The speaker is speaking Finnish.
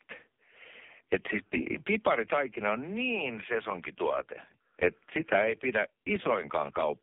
sitten. Että siis pi, piparitaikina on niin sesonkituote, että sitä ei pidä isoinkaan kauppa